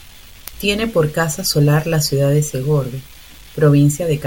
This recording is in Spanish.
Tiene por casa solar la ciudad de Segorbe, provincia de